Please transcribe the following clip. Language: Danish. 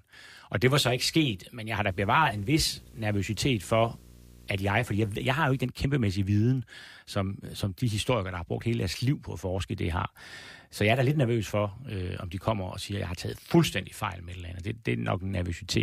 Og det var så ikke sket, men jeg har da bevaret en vis nervøsitet for, at jeg, fordi jeg, jeg har jo ikke den kæmpemæssige viden, som, som de historikere, der har brugt hele deres liv på at forske, det har. Så jeg er da lidt nervøs for, øh, om de kommer og siger, at jeg har taget fuldstændig fejl med et eller andet. Det, det er nok en nervøsitet,